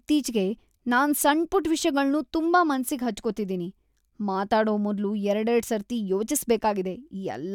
ಇತ್ತೀಚ್ಗೆ ನಾನ್‌ ಸಣ್ಪುಟ್‌ ವಿಷ್ಯಗಳ್ನೂ ತುಂಬಾ ಮನ್ಸಿಗ್ ಹಚ್ಕೊತಿದೀನಿ, ಮಾತಾಡೋ ಮೊದ್ಲು ಎರ್ಡೆರ್ಡ್ ಸರ್ತಿ ಯೋಚಿಸ್ಬೇಕಾಗಿದೆ, ಎಲ್ಲ